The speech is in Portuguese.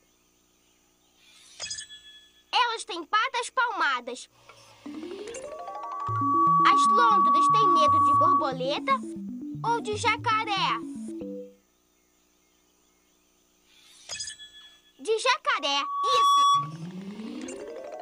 Elas têm patas palmadas. As lontras têm medo de borboleta ou de jacaré? De jacaré, isso!